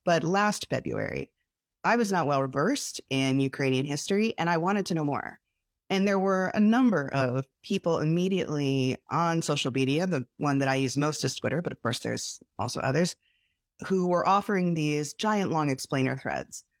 but last February. I was not well versed in Ukrainian history and I wanted to know more. And there were a number of people immediately on social media. The one that I use most is Twitter, but of course, there's also others who were offering these giant long explainer threads.